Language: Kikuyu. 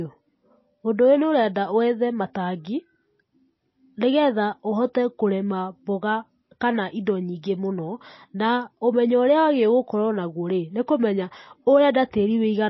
Ũndũ ũyũ nĩ ũrenda wethe matangi, nĩgetha ũhote kũrima mboga kana indo nyingi mũno, na ũmenyo ũrĩa wagĩrĩirwo gũkorwo naguo rĩ, nĩ kũmenya tĩĩri ũigana